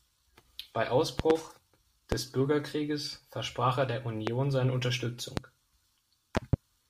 Bei Ausbruch des Bürgerkrieges versprach er der Union seine Unterstützung.